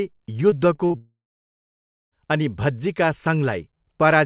युद्धको अनि भज्जिका सङ्घलाई